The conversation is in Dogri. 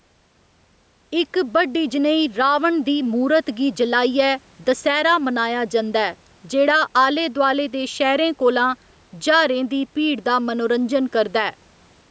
इक बड्डी जनेही 'रावण दी मूरत' गी जलाइयै दसैह्‌‌रा मनाया जंदा ऐ, जेह्‌‌ड़ा आले दुआले दे शैह्‌‌‌रें कोला ज्हारें दी भीड़ दा मनोरंजन करदा ऐ।